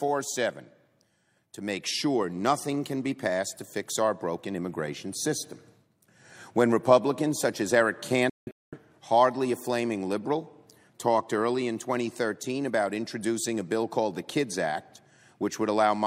7 to make sure nothing can be passed to fix our broken immigration system. When Republicans such as Eric Cantor, hardly a flaming liberal, talked early in 2013 about introducing a bill called the KIDS Act which would allow